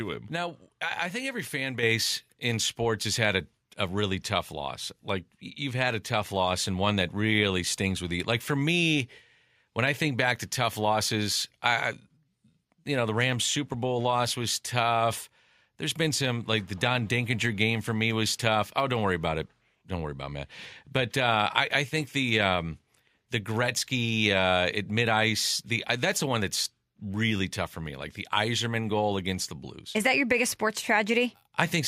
to him. Now I I think every fan base in sports has had a, a really tough loss. Like you've had a tough loss and one that really stings with you. Like for me, when I think back to tough losses, I you know, the Rams Super Bowl loss was tough. There's been some like the Don Denkinger game for me was tough. Oh, don't worry about it. Don't worry about Matt. But uh, I, I think the um, the Gretzky uh, at mid ice. The uh, that's the one that's really tough for me, like the Yzerman goal against the Blues. Is that your biggest sports tragedy? I think